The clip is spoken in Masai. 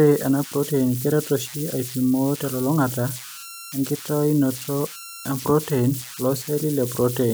enapurotein keret oshi aipimoo telulung'ata enkitainoto oompurotein tooceelli lepurotein